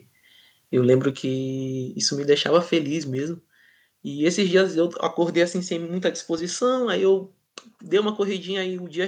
eu lembro que isso me deixava feliz mesmo. E esses dias eu acordei assim sem muita disposição, aí eu dei uma corridinha e o dia